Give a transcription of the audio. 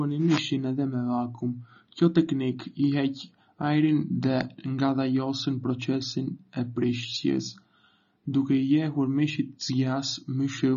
ruani mishin edhe me vakum. Kjo teknikë heq ajrin dhe ngadalëson procesin e prishjes, duke i lejuar mishit të zgjasë më shumë